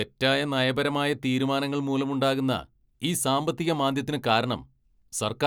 തെറ്റായ നയപരമായ തീരുമാനങ്ങൾ മൂലമുണ്ടാകുന്ന ഈ സാമ്പത്തിക മാന്ദ്യത്തിനു കാരണം സർക്കാരാണ്.